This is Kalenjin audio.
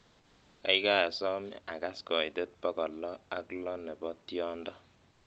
gaigai asome agas koitet bogol loo ak loo nepo tyondo